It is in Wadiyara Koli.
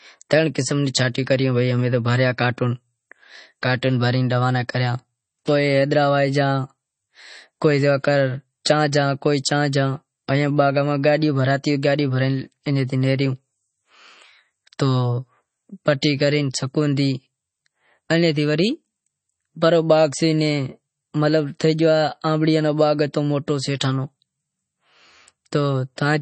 شانٹی کرے کارٹون بھرے روانا کریاکوئی حیدرآباد کوئی چاں چاں زائیں، ماں رے سیٹھاں رو آنبڑیاں رو باغ ہتو، پسے